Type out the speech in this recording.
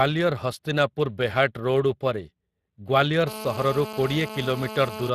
'Gwalior Hastinapur Behat' road ଉପରେ ଗ୍ୱାଲିଅର୍ ସହରରୁ କୋଡ଼ିଏ କିଲୋମିଟର